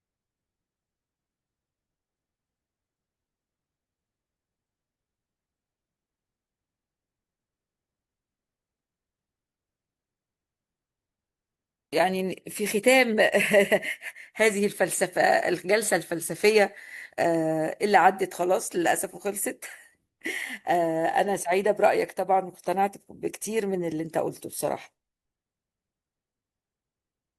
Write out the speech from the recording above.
يعني في ختام هذه الفلسفة الجلسة الفلسفية آه، اللي عدت خلاص للأسف وخلصت آه، أنا سعيدة برأيك طبعا واقتنعت بكتير من اللي أنت قلته بصراحة